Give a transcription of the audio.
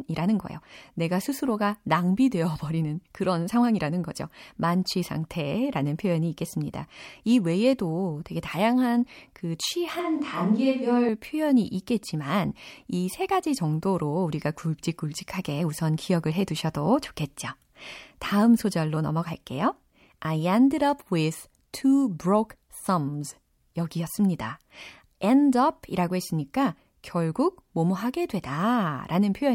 거예요. 내가 스스로가 낭비되어 버리는 그런 상황이라는 거죠. 만취 상태라는 표현이 있겠습니다. 이 외에도 되게 다양한 그 취한 단계별 표현이 있겠지만 이 세 가지 정도로 우리가 굵직굵직하게 우선 기억을 해 두셔도 좋겠죠. 다음 소절로 넘어갈게요. I ended up with two broke thumbs. 여기였습니다. end up 이라고 했으니까 결국 뭐뭐 하게 되다 라는